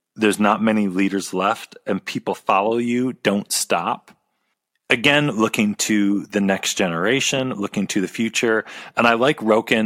"There's not many leaders left, and people follow you. Don't stop." again looking to the next generation looking to the future and i like roken